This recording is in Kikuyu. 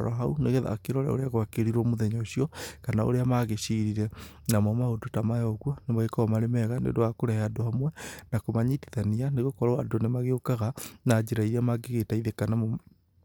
hau nĩgetha akĩrore ũrĩa gwakĩrirwo mũthenya ũcio kana ũrĩa magĩcirire. Namo maũndũ ta maya ũguo nĩ magĩkoragwo marĩ mega nĩ ũndũ wa kũrehe andũ hamwe na kũmanyitithania nĩgũkorwo andũ nĩ magĩũkaga na njĩra iria mangĩgĩteithĩka namo